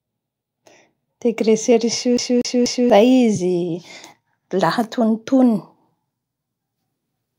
degré eo, da eo koa ny